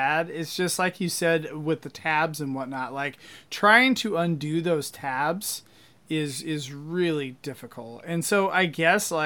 bad. It's just like you said with the tabs and whatnot. Like trying to undo those tabs is is really difficult. And so I guess